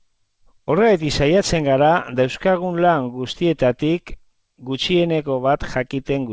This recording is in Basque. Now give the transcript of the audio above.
Horregatik saiatzen gara dauzkagun lan guztietatik gutxieneko bat jakiten